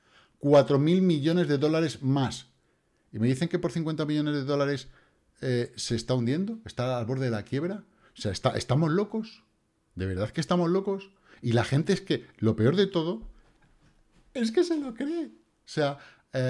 4.000 millones de dólares más. Y me dicen que por 50 millones de dólares eh, se está hundiendo, está al borde de la quiebra. O sea, está, estamos locos. ¿De verdad que estamos locos? Y la gente es que, lo peor de todo, es que se lo cree. O sea, eh,